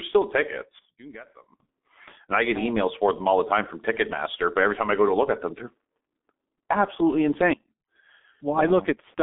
There's still tickets. You can get them. And I get emails for them all the time from Ticketmaster, but every time I go to look at them, they're absolutely insane. Well, uh, I uh-huh. look at